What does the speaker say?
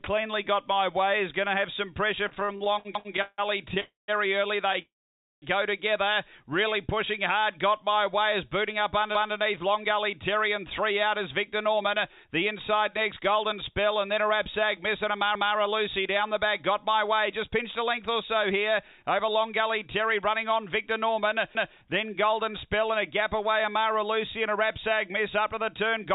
cleanly got my way. Is going to have some pressure from Long Gully Terry early. They go together. Really pushing hard. Got my way is booting up underneath Long Gully Terry and three out is Victor Norman. The inside next Golden Spell and then a Rapsag Miss and Amara Lucy down the back. Got my way. Just pinched a length or so here over Long Gully Terry running on Victor Norman. Then Golden Spell and a gap away. Amara Lucy and a Rapsag Miss up to the turn. Got my way still